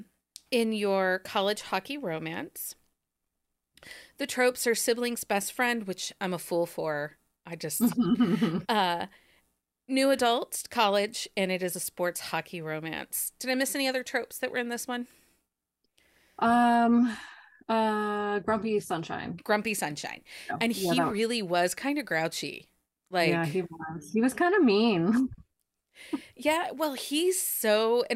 in your college hockey romance. The tropes are siblings, best friend, which I'm a fool for. I just. uh, new adults, college, and it is a sports hockey romance. Did I miss any other tropes that were in this one? Um, uh, Grumpy Sunshine. Grumpy Sunshine. and yeah, he really was kind of grouchy. Like Yeah, he was. He was kind of mean. yeah, well, he's so and